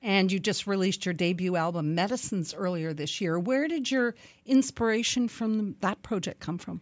and you just released your debut album, Medicines, earlier this year. Where did your inspiration from that project come from?